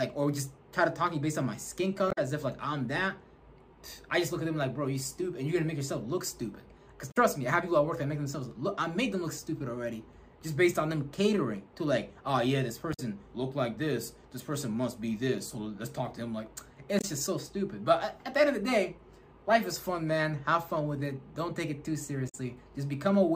like or just try to talk to me based on my skin color as if like I'm that. I just look at them like, bro, you stupid, and you're gonna make yourself look stupid. Cause trust me, I have people at work that make themselves look. I made them look stupid already, just based on them catering to like, oh yeah, this person look like this. This person must be this. So let's talk to him like, it's just so stupid. But uh, at the end of the day, life is fun, man. Have fun with it. Don't take it too seriously. Just become aware